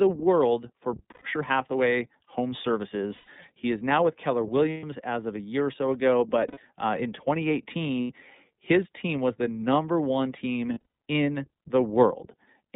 the world for Berkshire Hathaway Home Services. He is now with Keller Williams as of a year or so ago, but uh, in 2018, his team was the number one team in the world.